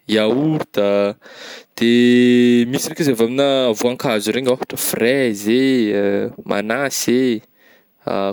yaourta, de misy ndraiky izy avy aminà voankazo regny ôhatra fraise eh, magnasy eh,